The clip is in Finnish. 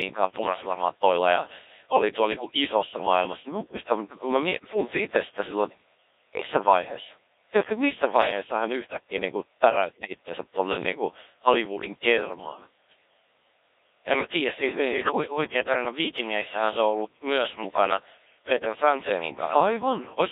Leenkaan punaisilla matoilla ja oli tuolla niinku isossa maailmassa. mä muistan, kun mä funtsin itse sitä silloin, että missä vaiheessa? Tiedätkö, että missä niin. vaiheessa niin. hän yhtäkkiä niinku täräytti itsensä tonne niinku Hollywoodin kermaan? En mä tiedä, siis, niin. siis hu, huikea tarina viikingeissähän se on ollut myös mukana Peter Franzenin kanssa. Aivan,